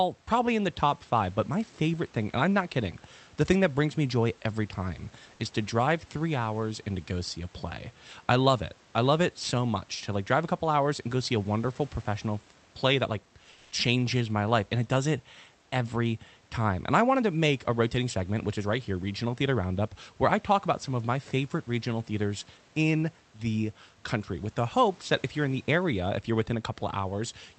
all probably in the top five, but my favorite thing, and I'm not kidding, the thing that brings me joy every time is to drive three hours and to go see a play. I love it. I love it so much to like drive a couple hours and go see a wonderful professional play that like changes my life. And it does it every time. And I wanted to make a rotating segment, which is right here, Regional Theater Roundup, where I talk about some of my favorite regional theaters in the country with the hopes that if you're in the area, if you're within a couple of hours,